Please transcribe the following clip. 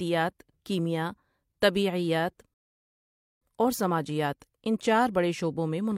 حیاتیات، کیمیاء، طبیعیات اور سماجیات ان چار بڑے شعبوں میں